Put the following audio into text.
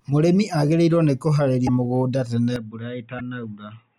Mūrīmi agīrīirwo nī kūharīria mūgūnda tene mbura īta naura.